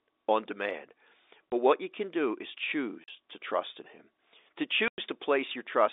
on demand. But what you can do is choose to trust in him to choose to place your trust